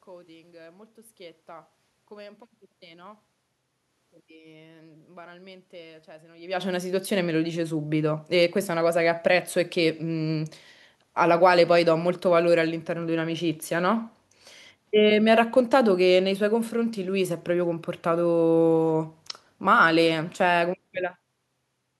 sugarcoating, è molto schietta, come un po' di te, no? Quindi, mhmm, banalmente, cioè, se non gli piace una situazione me lo dice subito. E questa è una cosa che apprezzo e che, mh, alla quale poi do molto valore all'interno di un'amicizia, no? E mi ha raccontato che nei suoi confronti lui si è proprio comportato male, cioè, comunque la-